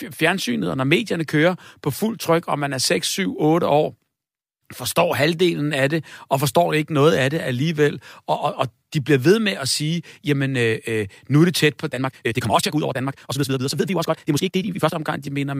fjernsynet og når medierne kører på fuld tryk, og man er 6, 7, 8 år, forstår halvdelen af det, og forstår ikke noget af det alligevel. Og, og, og de bliver ved med at sige, jamen, øh, øh, nu er det tæt på Danmark, øh, det kommer også til at gå ud over Danmark, og så videre, så videre, videre. Så ved vi jo også godt, det er måske ikke det i, i første omgang, de mener